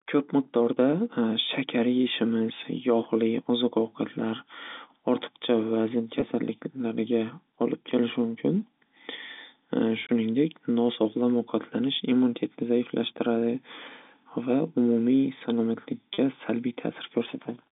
Ko'p miqdorda shakar yeyishimiz yog'li oziq ovqatlar ortiqcha vazn kasalliklariga olib kelishi mumkin. Shunigdek nosog'lom ovqatlanish immunitetni zaiflashtiradi va umumiy salomatlikka salbiy ta'sir ko'rsatadi.